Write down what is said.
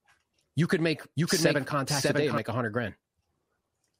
you could make seven contacts a day and make 100 grand.